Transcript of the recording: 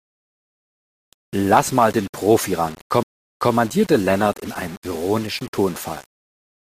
Lass mal den Profi ran, kommandierte Lennart in einem ironischen Tonfall.